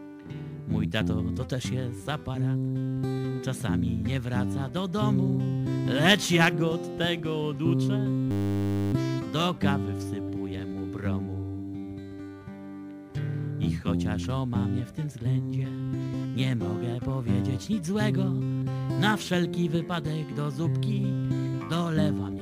Mój tato to też jest aparat, czasami nie wraca do domu, lecz ja go od tego oduczę, do kawy wsypuję mu bromu. I chociaż o mamie w tym względzie nie mogę powiedzieć nic złego, na wszelki wypadek do zupki dolewam